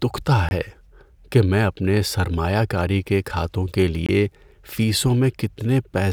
دکھتا ہے کہ میں اپنے سرمایہ کاری کے کھاتوں کے لیے فیسوں میں کتنے پیسے